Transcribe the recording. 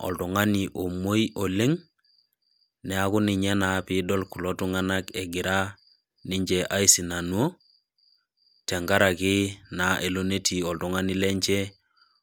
oltung'ani omuoi oleng', neaku ninye naa piidol kulo tung'anak egira ninche aisinanuo tengaraki naa elo netii oltung'ani lenche